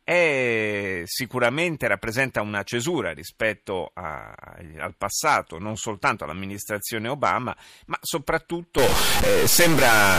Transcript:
è, sicuramente rappresenta una cesura rispetto a, al passato, non soltanto all'amministrazione Obama, ma soprattutto eh, sembra